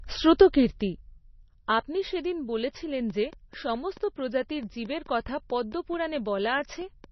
শ্রুতকীর্তি আপনি সেদিন বলছিলেন যে সমস্ত প্রজাতির জীবের কথা পদ্মপুরাণে বলা আছে?